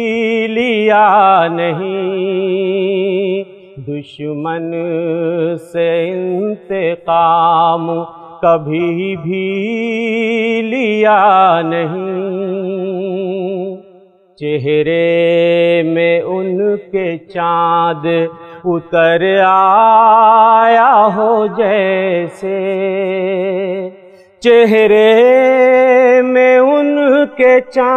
लिया नहीं दुश्मन से इंतकाम कभी भी लिया नहीं चेहरे में उनके चाँद उतर आया हो जैसे चेहरे में उन के